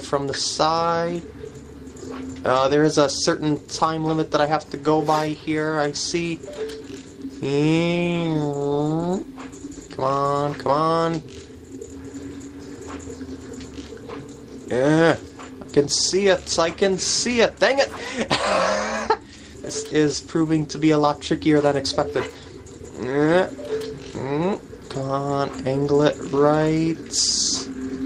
from the side. Uh, there is a certain time limit that I have to go by here, I see. Come on, come on. Yeah, I can see it, I can see it, dang it! this is proving to be a lot trickier than expected. Come on, angle it right.